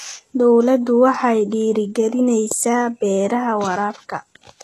Dawladdu waxay dhiirigelinaysaa beeraha waraabka.